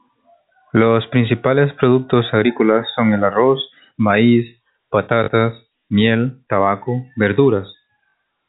Los principales productos agrícolas son el arroz, maíz, patatas, miel, tabaco, verduras.